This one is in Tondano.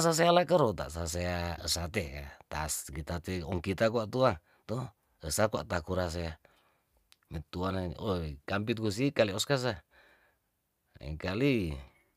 masaseala kerut tasasea sate ya tas witate ongkita otua to sa to sa kwa takurase metuane ohi kampit osi kampit gusi kaleos kase lengkali